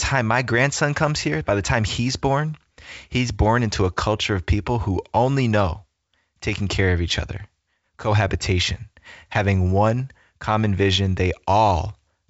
time my grandson comes here, by the time he's born, he's born into a culture of people who only know taking care of each other, cohabitation, having one common vision they all